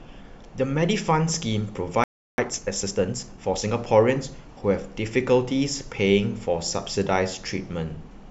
the Medifund scheme provides assistance for Singaporeans who have difficulties paying for subsidized treatment